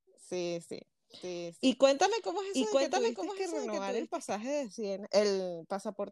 Sí, sí. Y cuéntame cómo es eso de que tuviste que renovar el pasaje de Siena, el pasaporte